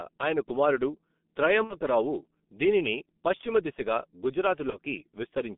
ఆయన కుమారుడు త్రయంబకరావు దీనిని పశ్చిమ దిశగా గుజరాత్లోకి విస్తరించారు.